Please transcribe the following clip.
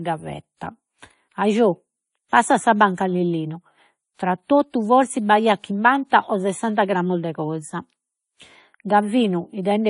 gavetta. Ajò, passa a sa banca Lillinu, tra totu forsis b'aiat chimbanta o sessanta grammos de cosa. Gavinu ‘idende